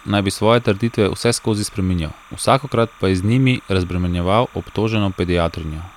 naj bi svoje trditve vseskozi spreminjal, vsakokrat pa je z njimi razbremenjeval obtoženo pediatrinjo.